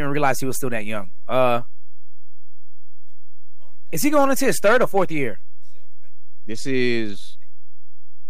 even realize he was still that young. Uh, is he going into his third or fourth year? This is